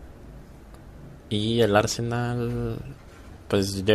Y el Arsenal pues llego